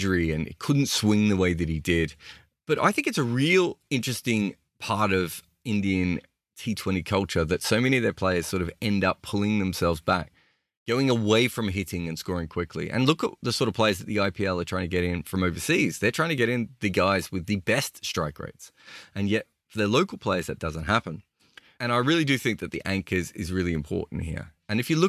injury and couldn't swing the way that he did. But I think it's a real interesting part of Indian T20 culture that so many of their players sort of end up pulling themselves back going away from hitting and scoring quickly. And look at the sort of players that the IPL are trying to get in from overseas. They're trying to get in the guys with the best strike rates. And yet, for their local players, that doesn't happen. And I really do think that the anchors is really important here. And if you look